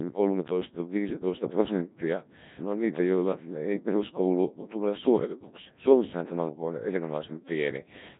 13-15 prosenttia, on niitä, joilla ei peruskoulu tule suoritetuksi. Suomessahan tämä luku on erinomaisen pieni.